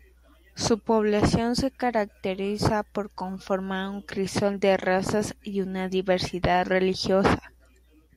Su población se caracteriza por conformar un crisol de razas y una diversidad religiosa.